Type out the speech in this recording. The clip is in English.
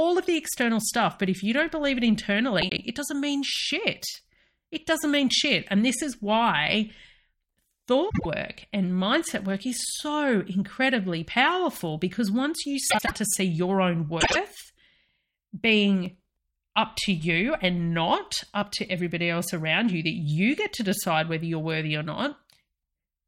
all of the external stuff. But if you don't believe it internally, it doesn't mean shit. It doesn't mean shit. And this is why thought work and mindset work is so incredibly powerful because once you start to see your own worth being up to you and not up to everybody else around you, that you get to decide whether you're worthy or not,